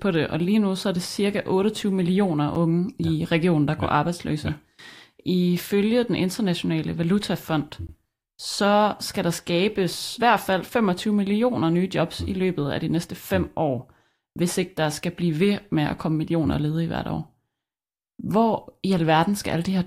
på det, og lige nu så er det cirka 28 millioner unge ja. i regionen, der går ja. arbejdsløse. Ja. Ifølge den internationale valutafond, mm. så skal der skabes i hvert fald 25 millioner nye jobs mm. i løbet af de næste fem mm. år, hvis ikke der skal blive ved med at komme millioner ledige hvert år. Hvor i alverden skal alle de her